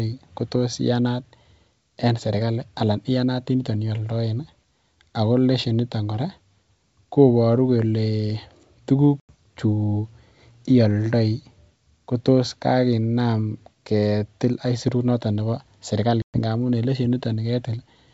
iparuu kolee tuguu chuu ialdaii koparuu kolee kokinam ketilenin aisuruut nepo